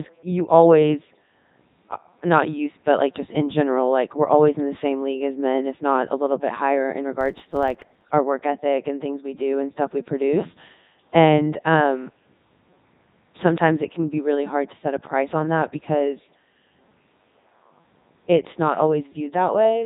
you always uh, not use but like just in general like we're always in the same league as men if not a little bit higher in regards to like our work ethic and things we do and stuff we produce and um sometimes it can be really hard to set a price on that because it's not always viewed that way